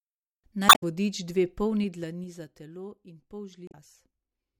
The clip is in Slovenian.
Naj vodič dve polni dlani za telo in pol žlice obraz.